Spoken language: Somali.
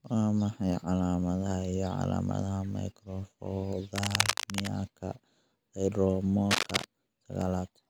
Waa maxay calaamadaha iyo calaamadaha Microphthalmiaka syndromicka sagalaad?